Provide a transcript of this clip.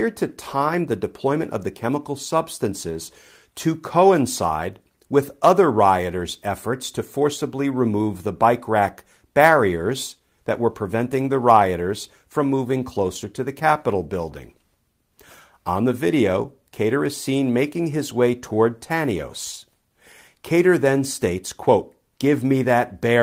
to time the deployment of the chemical substances to coincide with other rioters' efforts to forcibly remove the bike rack barriers that were preventing the rioters from moving closer to the Capitol building. On the video, Khater is seen making his way toward Tanios. Khater then states, quote, Give me that bear